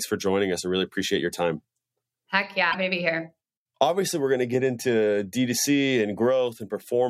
for joining us. I really appreciate your time. Heck yeah, happy to be here. Obviously, we're going to get into D2C and growth and